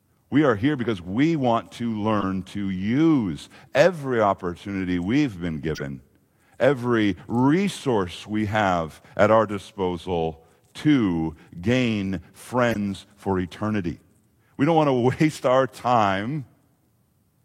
We are here because we want to learn to use every opportunity we've been given, every resource we have at our disposal to gain friends for eternity. We don't want to waste our time